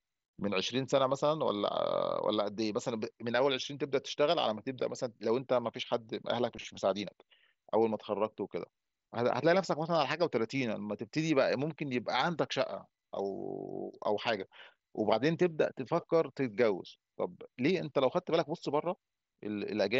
من 20 سنة مثلا ولا ولا قد ايه مثلا ب- من اول 20 تبدأ تشتغل على ما تبدأ مثلا لو انت ما فيش حد اهلك مش مساعدينك اول ما اتخرجت وكده هت- هتلاقي نفسك مثلا على حاجة و30 لما تبتدي بقى ممكن يبقى عندك شقة او او حاجة وبعدين تبدأ تفكر تتجوز طب ليه انت لو خدت بالك بص بره ال- الاجانب